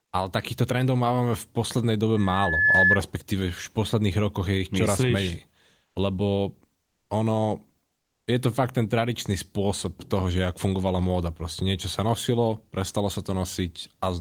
ale takýchto trendov máme v poslednej dobe málo, alebo respektíve v posledných rokoch je ich čoraz Myslíš? menej. Lebo ono, je to fakt ten tradičný spôsob toho, že ak fungovala móda. Proste niečo sa nosilo, prestalo sa to nosiť a